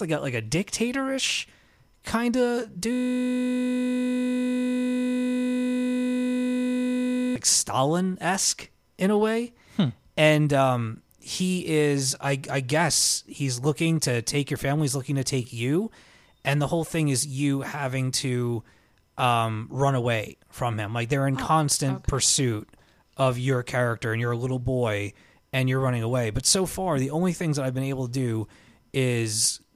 like a, like a dictatorish kind of dude, like Stalin esque in a way, hmm. and um, he is. I, I guess he's looking to take your family. He's looking to take you, and the whole thing is you having to um, run away from him. Like they're in oh, constant okay. pursuit of your character, and you're a little boy, and you're running away. But so far, the only things that I've been able to do is